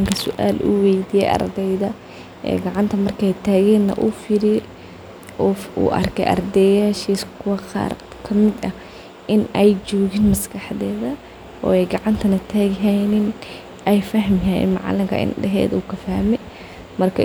sual uu weydiyo ardeyda, ay gacnta marki ay tagena uu firiye uu arke ardeyashis kuwa qar in ay jogin maskaxdodha oo ay gacnta na tagin ay fahmahayan macalinka inadhoda uu kafahme, marka